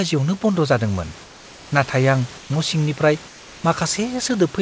बाजिआवनो बन्द जादोंमोन, नाथाय आं न'सिंनिफ्राय माखासे सोदोब